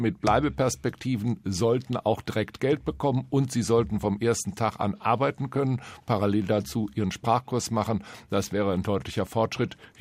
mit Bleibeperspektiven sollten auch direkt Geld bekommen und sie sollten vom ersten Tag an arbeiten können, parallel dazu ihren Sprachkurs machen. Das wäre ein deutlicher Fortschritt,